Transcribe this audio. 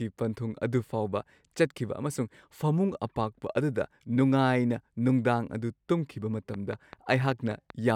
ꯄꯟꯊꯨꯡ ꯑꯗꯨ ꯐꯥꯎꯕ ꯆꯠꯈꯤꯕ ꯑꯃꯁꯨꯡ ꯐꯃꯨꯡ ꯑꯄꯥꯛꯄ ꯑꯗꯨꯗ ꯅꯨꯡꯉꯥꯏꯅ ꯅꯨꯡꯗꯥꯡ ꯑꯗꯨ ꯇꯨꯝꯈꯤꯕ ꯃꯇꯝꯗ ꯑꯩꯍꯥꯛꯅ